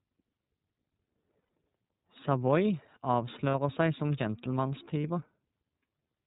Savoy avslører seg som gentlemanstyver.